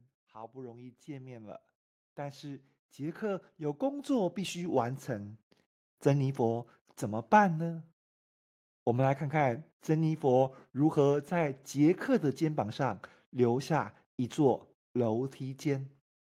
好不容易见面了，但是杰克有工作必须完成，珍妮佛怎么办呢？我们来看看珍妮佛如何在杰克的肩膀上留下一座楼梯间。